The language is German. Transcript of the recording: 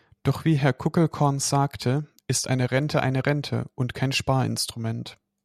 Doch wie Herr Kuckelkorn sagte, ist eine Rente eine Rente und kein Sparinstrument.